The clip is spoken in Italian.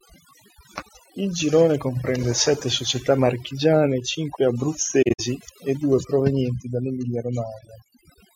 Il girone comprende sette società marchigiane, cinque abruzzesi e due provenienti dall'Emilia-Romagna.